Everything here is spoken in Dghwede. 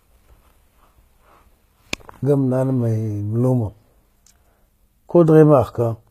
gma nam ma luma, ku dighe ma haka